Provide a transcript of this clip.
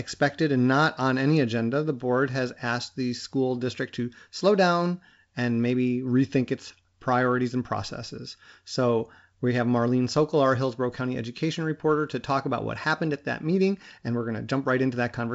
expected and not on any agenda, the board has asked the school district to slow down and maybe rethink its priorities and processes. So we have Marlene Sokol, our Hillsborough County education reporter, to talk about what happened at that meeting, and we're going to jump right into that